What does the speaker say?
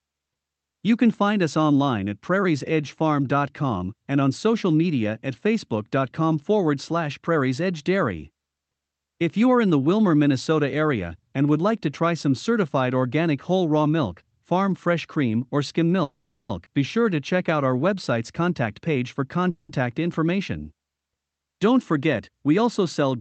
You can find us online at prairiesedgefarm.com and on social media at facebook.com forward slash prairies edge dairy. If you are in the Willmar, Minnesota area and would like to try some certified organic whole raw milk, farm fresh cream, or skim milk, be sure to check out our website's contact page for contact information. Don't forget, we also sell